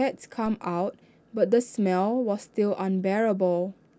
cats come out but the smell was still unbearable